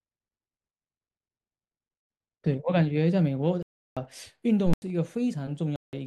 对，我感觉在美国运动一个非常重要一